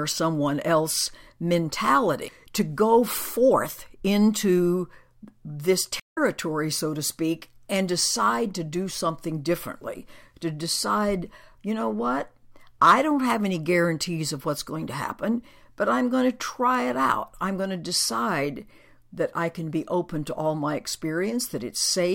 someone else mentality, to go forth into this territory, so to speak, and decide to do something differently, to decide, you know what? I don't have any guarantees of what's going to happen, but I'm going to try it out. I'm going to decide that I can be open to all my experience, that it's safe.